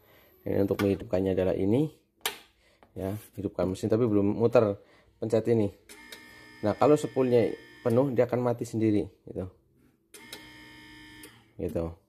Ini untuk menghidupkannya adalah ini. Ya, hidupkan mesin tapi belum muter. Pencet ini. Nah, kalau spoolnya penuh dia akan mati sendiri gitu gitu